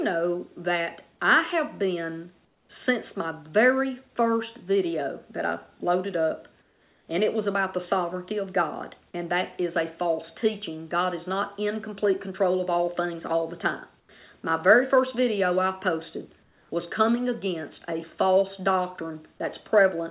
know that I have been since my very first video that I loaded up, and it was about the sovereignty of God, and that is a false teaching. God is not in complete control of all things all the time. My very first video I posted was coming against a false doctrine that's prevalent